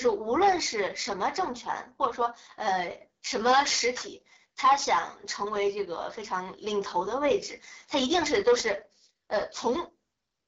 是无论是什么政权，或者说呃什么实体，他想成为这个非常领头的位置，他一定是都是，呃，从